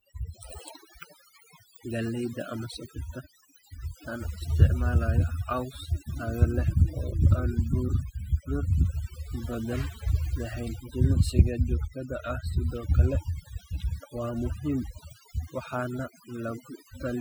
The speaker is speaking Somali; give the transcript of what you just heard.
galleyda ama sonkorta, lana isticmaalayo caws tayo leh oo aan baruur badan lahayn. Jimicsiga joogtada ah sidoo kale waa muhiim, waxaana lagu